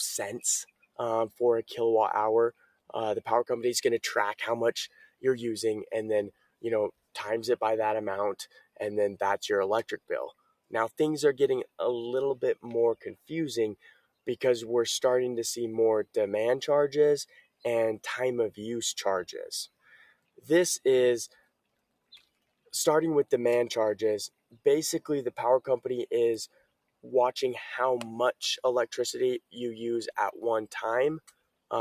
cents um, for a kilowatt hour. Uh, the power company is going to track how much you're using and then you know times it by that amount and then that's your electric bill. Now things are getting a little bit more confusing because we're starting to see more demand charges and time of use charges. This is starting with demand charges, basically the power company is watching how much electricity you use at one time,